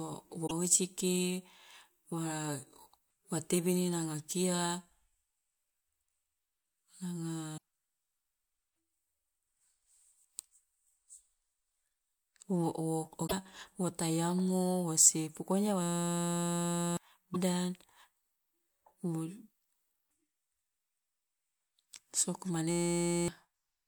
wo ujiki, wa wa tebini nanga kia, nanga wo wo wo tayamu, wosi pokonya wo badan soko manege